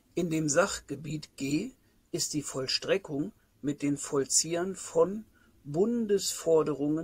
In dem Sachgebiet G ist die Vollstreckung mit den Vollziehern von Bundesforderungen